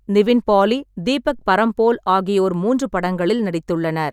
நிவின் பாலி, தீபக் பரம்போல் ஆகியோர் மூன்று படங்களில் நடித்துள்ளனர்.